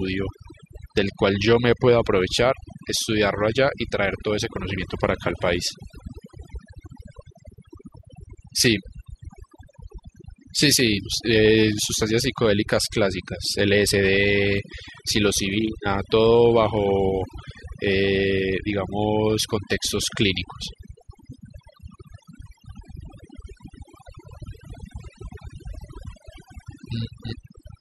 estudio del cual yo me puedo aprovechar, estudiarlo allá y traer todo ese conocimiento para acá al país. Sí. Sí, sí, s- eh, sustancias psicodélicas clásicas, LSD, psilocibina, todo bajo, eh, digamos, contextos clínicos. Mm, mm.